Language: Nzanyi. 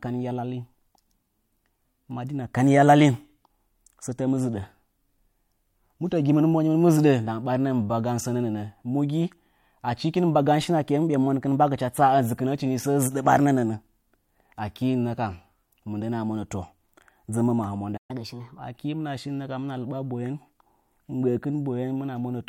kan yalalin, madina kan yalalin. Sətə mɨ zɨɗə. mutə gi monin mɨ ziɗə? Ndama ɓarinəmɨ mba gan sənə nəə. Mu gi? Achi ɓarinə mɨ mba gan shinə mɨ ɓe mbagɨkina tsə ɨnzɨkɨna. Akɨ nə kam mɨndəna monə dzəməm a humwa nda gəgə shinə. Hɨmɨna lɨɓa boyen. Mgbəəkɨmɨn liɓa boyen hɨmina monə